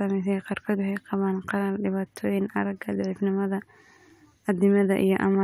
saameysey qaarkood waxay qabaan qalal, dhibaatooyin aragga, daciifnimada addimada, iyo/ama